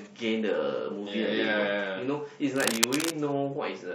again the movie that that you watch you know it's like you already know what is the